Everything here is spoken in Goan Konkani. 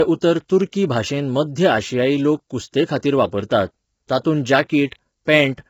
उतर तुर्की भाशेंत मध्य आशियाई लोक कुस्तेखातीर वापरतात, तातूंत जाकीट, पॅण्ट